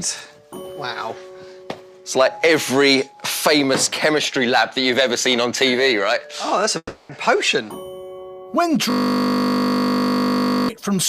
Wow. It's like every famous chemistry lab that you've ever seen on TV, right? Oh, that's a potion. When dry straight from